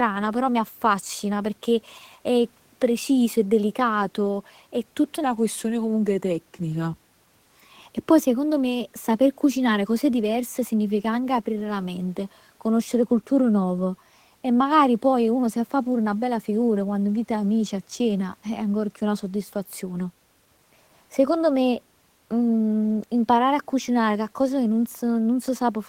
strana, però mi affascina perchè è preciso e delicato. È tutt 'na questione comunque 'e tecnica e poi secondo me saper cucinare anche cose diverse significa anche aprire la mente e conoscere culture nuove e magari poi uno si adda fa pur 'na bella figura quando invita amici a cena è ancora chiù 'na soddisfazion. Secondo me imparare a cucinare coccos ca nun s' s' sape